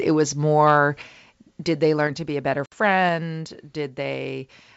it was more did they learn to be a better friend? Did they